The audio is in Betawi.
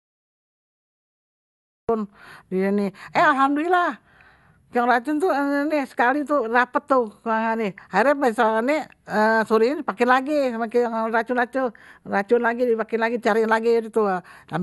luka racun eh alhamdulillah keong racun nih sekali rapet tuh, akhirnye sorenye dipakein lagi keong racunnye tuh keong racun lagi dicariin deh tuh, ampe